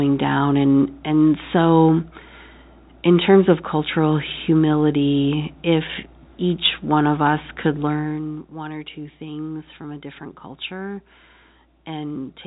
down and and so in terms of cultural humility if each one of us could learn one or two things from a different culture and take